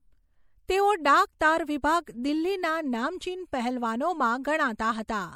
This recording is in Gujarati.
તેઓ ડાક તાર વિભાગ દિલ્હીના નામચીન પહેલવાનોમાં ગણાતા હતા.